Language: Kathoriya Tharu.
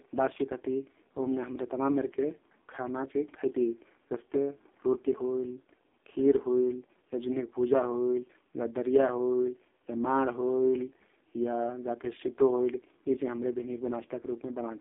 बासी कहती । ओमने हमरे तमान मेरके खाना चहिं खैती जस्ते रोटी होइल, खिर होइल या जुन्हिक भुजा होइल या दरिया होइल या माड् होइल या जाके सितुवा होइल यी चाहिं हमरे भिनहिक नास्ताके रुपमे बनाके